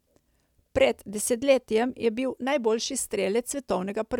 Pred desetletjem je bil najboljši strelec svetovnega